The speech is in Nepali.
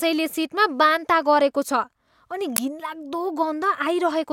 कसैले सिटमा बान्ता गरेको छ अनि घिनलाग्दो गन्ध आइरहेको